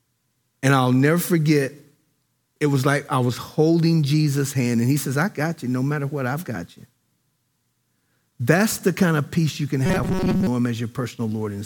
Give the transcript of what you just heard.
And I'll never forget, it was like I was holding Jesus' hand, and he says, I got you. No matter what, I've got you. That's the kind of peace you can have when you know Him as your personal Lord and